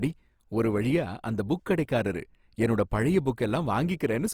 ஒரு வழியா அந்த புக் கடைக்காரரு என்னோட பழைய புக்கெல்லாம் வாங்கிக்கிறேன்னு